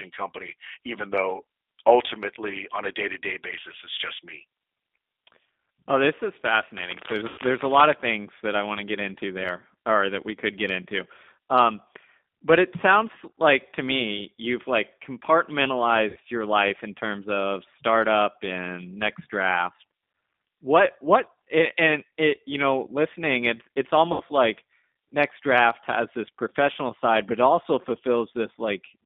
company, even though ultimately on a day to day basis, it's just me. Oh, this is fascinating. So there's, there's a lot of things that I want to get into there or that we could get into. Um, but it sounds like to me you've like compartmentalized your life in terms of startup and next draft what what it, and it you know listening it's it's almost like next draft has this professional side but also fulfills this like